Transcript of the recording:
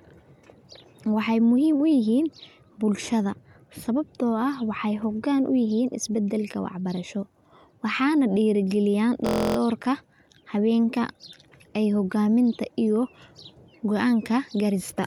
waxa muhim uyahin bulshada sababto ah waxay hogan u yahain isbadalka waxbarsho. Waxan dheri galiyan dhowrka hawenka ay hogaminta iyo goan kagarista.